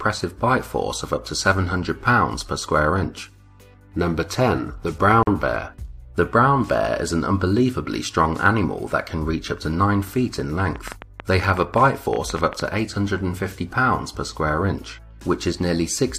impressive bite force of up to 700 pounds per square inch. Number 10. The Brown Bear the brown bear is an unbelievably strong animal that can reach up to 9 feet in length. They have a bite force of up to 850 pounds per square inch, which is nearly 6